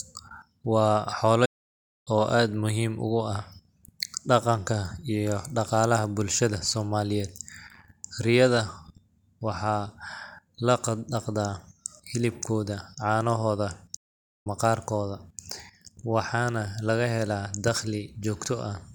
wa h ola oo aad muxiim ogu ah daganka iyo dagalaha bulshada somaliyed, riyaha waxa lagadagda hilibkoda canahoda maqarkoda waxana lagahela dagli jogto ah,